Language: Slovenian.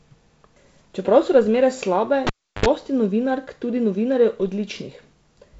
Čeprav so razmere slabe, dosti novinark, tudi novinarjev, odličnih.